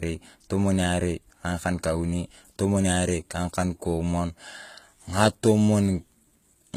ng’atomon arei kang’akankarei, ng’atomon arei kanga’akankauni, ng’atomon arei kang'akonkomon,